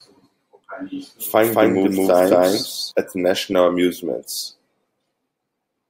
Find the movie times at National Amusements.